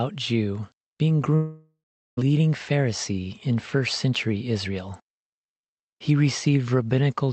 Jew, being groomed leading Pharisee in first century Israel. He received rabbinical